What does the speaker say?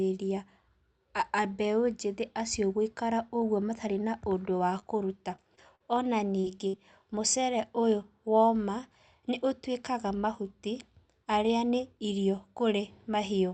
mbeũ njĩthĩ acio gũikara ũguo matarĩ na ũndũ wa kũruta. Ona ningĩ, mũcere ũyũ woma, nĩ ũtuĩkaga mahuti, harĩa nĩ irio kũrĩ mahiũ